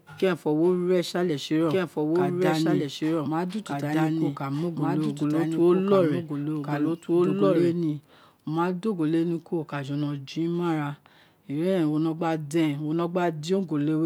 kerenfo, wo rẹ ṣi alẹ si renwo ka da ni wo ma da ututa wē ni kuro wo ka mu ogolo wē ni fi wo lo ren gba da ogolo wē ni woma da ogolo wē ni kuro wo ka jolo jirin ni ara ira eren wo no gba deny wo no gba den wo no gba den ogolo